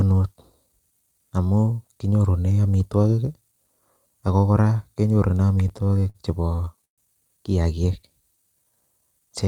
kamanut amu kinyorune amitwogik ako kora kenyorune amitwogik chebo kiyakik che